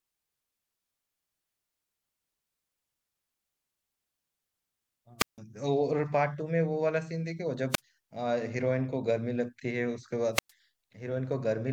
हाँ, और part two में वो वाला सीन देखे वो जब हीरोइन को गर्मी लगती है उसके बाद हीरोइन को गर्मी